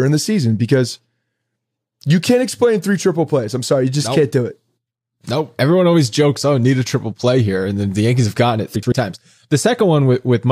in the season because you can't explain three triple plays. I'm sorry, you just nope. can't do it. Nope. Everyone always jokes, "Oh, need a triple play here," and then the Yankees have gotten it three times. The second one with, with